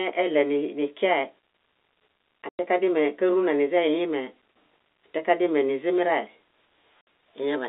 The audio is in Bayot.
anemeɭenikiae, átiakaruna naźanilimẽe, atiakadimenizimerae,